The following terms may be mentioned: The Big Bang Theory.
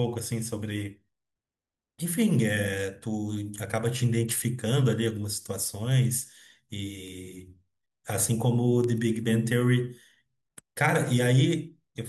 pouco assim sobre enfim, é, tu acaba te identificando ali algumas situações e assim como o The Big Bang Theory. Cara, e aí eu